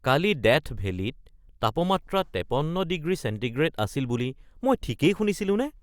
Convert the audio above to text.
কালি Death ভেলীত তাপমাত্ৰা ৫৩ degree centigrade আছিল বুলি মই ঠিকেই শুনিছিলোঁনে?